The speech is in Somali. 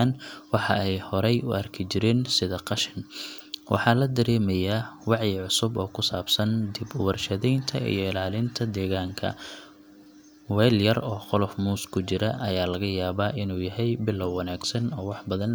waxa ay horay u arki jireen sida qashin. Waxa la dareemayaa wacyi cusub oo ku saabsan dib-u-warshadaynta iyo ilaalinta deegaanka. Weel yar oo qolof muus ku jira ayaa laga yaabaa inuu yahay bilow wanaagsan oo wax badan